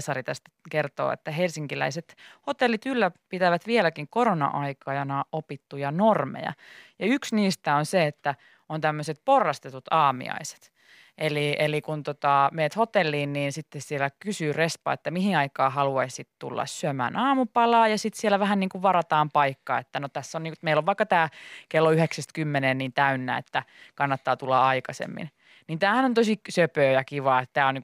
Hesari tästä kertoo, että helsinkiläiset hotellit ylläpitävät vieläkin korona aikajana opittuja normeja. Ja yksi niistä on se, että on tämmöiset porrastetut aamiaiset. Eli, eli kun tota, meet hotelliin, niin sitten siellä kysyy respa, että mihin aikaa haluaisit tulla syömään aamupalaa ja sitten siellä vähän niin kuin varataan paikkaa, että no tässä on niin, meillä on vaikka tämä kello 90 niin täynnä, että kannattaa tulla aikaisemmin. Niin tämähän on tosi söpöä ja kivaa, että tämä on niin